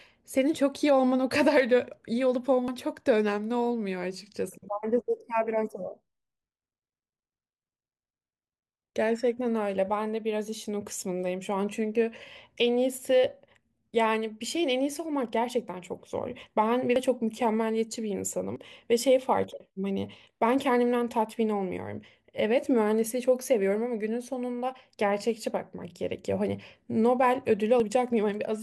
senin çok iyi olman o kadar da iyi olup olmaman çok da önemli olmuyor açıkçası. Bence zeka biraz o. Gerçekten öyle. Ben de biraz işin o kısmındayım şu an. Çünkü en iyisi yani bir şeyin en iyisi olmak gerçekten çok zor. Ben bir de çok mükemmeliyetçi bir insanım ve şeyi fark ettim hani ben kendimden tatmin olmuyorum. Evet mühendisliği çok seviyorum ama günün sonunda gerçekçi bakmak gerekiyor. Hani Nobel ödülü alabilecek miyim? Hani bir Aziz